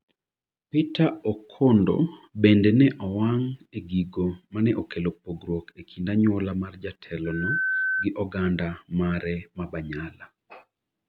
Peter Okondo bende ne owang' e gigo mane okelo pogruok e kind anyuola mar jatelo no gi oganda mare ma Banyala.